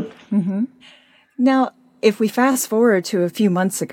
Mm-hmm. Now, if we fast forward to a few months